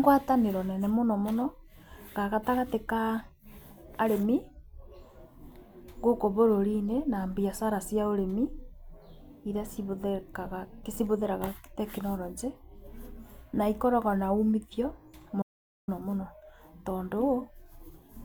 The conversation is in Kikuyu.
ngwatanĩro nene mũno gatagatĩ ka arĩmi gũkũ bũrũri-inĩ na mbiacara cia ũrĩmi iria cihũthĩkaga cihũthĩraga tekinoronjĩ, na ikoragwo na umithio mũno mũno. Tondũ